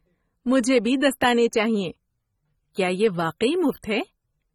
مجھے بھی دستانے چاہئیں۔ کیا یہ واقعی مفت ہے؟